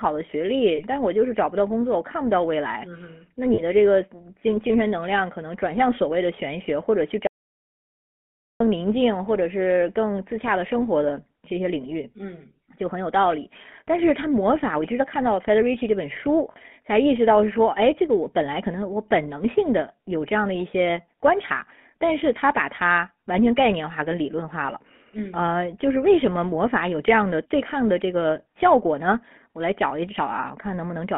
好的学历，但我就是找不到工作，我看不到未来。那你的这个精精神能量可能转向所谓的玄学，或者去找更宁静，或者是更自洽的生活的这些领域，嗯，就很有道理。但是他魔法，我直到看到 Federici 这本书，才意识到是说，哎，这个我本来可能我本能性的有这样的一些观察。但是他把它完全概念化跟理论化了，嗯，呃，就是为什么魔法有这样的对抗的这个效果呢？我来找一找啊，我看能不能找